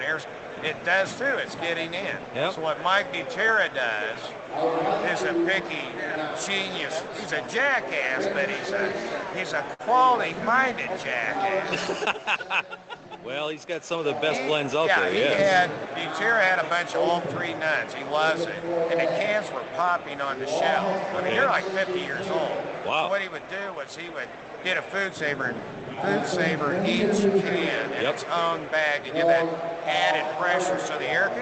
Air's it does too. It's getting in. Yep. So what Mike Butera does is a picky genius. He's a jackass, but he's a he's a quality-minded jackass. well, he's got some of the best he, blends out yeah, there. Yeah, he yes. had Butera had a bunch of old Three Nuns. He loves it, and the cans were popping on the shelf. I mean, yes. you're like 50 years old. Wow. So what he would do was he would get a food saver, food saver each can in yep. its own bag to get that added pressure, so the air